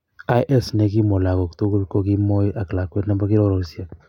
IS ne kimwa lagok tugul ko kimoi ak lakwet nebo kirororisiek.